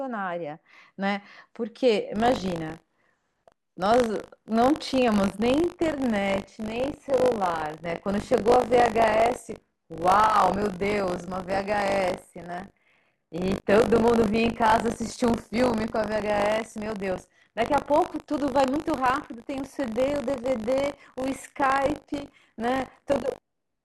revolucionária, né? Porque, imagina. Nós não tínhamos nem internet, nem celular, né? Quando chegou a VHS, uau, meu Deus, uma VHS, né? E todo mundo vinha em casa assistir um filme com a VHS, meu Deus. Daqui a pouco tudo vai muito rápido, tem o CD, o DVD, o Skype, né?